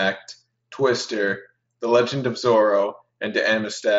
"Twister", "The Legend of Zorro" and "Amistad".